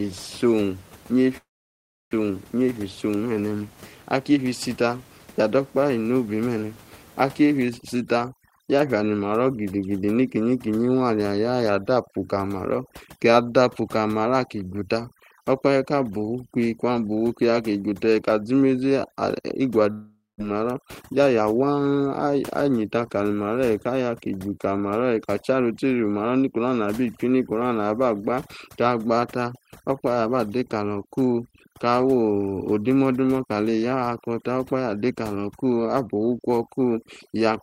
isom, yefia isom bene meh, akie, yefia izi ta ya dor, okpahe nobe mene, aki yefia, isi ta ya fia, ni-maro, gidigidi, nekiyi-keyi wa, ya-dapa kalimaro, kia, dapa, kalimaro, aki juta, okpahe, ka bufua, ikwi, ku abu-ufua ikwi, akie, aki juta, eka, zemezi-gude maro, ya-yawaan, ya yeta kalimaro, eka atia rutie arey maro, nebi-choi nekona aba gba, ka, gba ta, okapahe aba dekalor, ko ka-wor odi-mo-dimo kali, eya akm ta okpahe adekalor, abu ufua ikwo-ko, yakpe